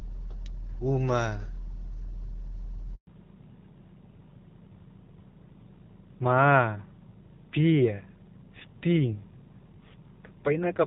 uma ma'a pia steam kapaina